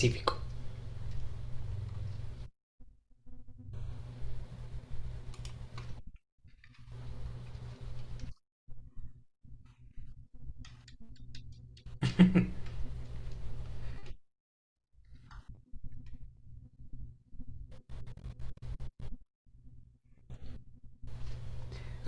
Pacífico.